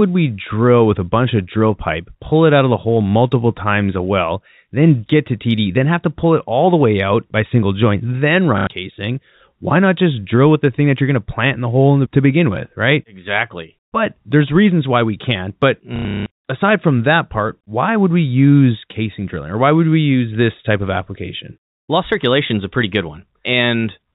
we drill with a bunch of drill pipe, pull it out of the hole multiple times a well, then get to TD, then have to pull it all the way out by single joint, then run casing? Why not just drill with the thing that you're going to plant in the hole in the, to begin with, right? Exactly. But there's reasons why we can't. But mm-hmm. aside from that part, why would we use casing drilling or why would we use this type of application? Lost circulation is a pretty good one. And